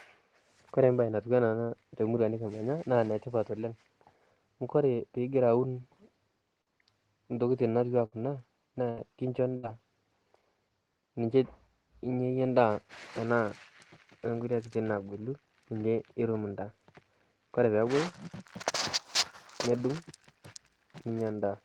Kore mbaye natiu anaa ana te murua nikimanya naa netipat oleng. Kore piigira aun ntikitin natiwuaa kuna naa kincho indaa. Ninche inyeiye indaa to nkule nkatitin naaponu, ninye irum indaa. Kore peaku eo nidung' ninya indaa.